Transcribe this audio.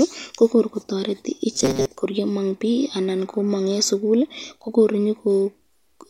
toreti